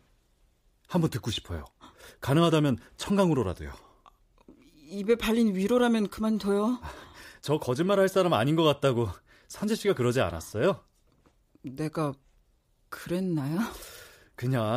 한번 듣고 싶어요. 가능하다면 청강으로라도요. 입에 발린 위로라면 그만둬요. 저 거짓말 할 사람 아닌 것 같다고 산재 씨가 그러지 않았어요? 내가 그랬나요? 그냥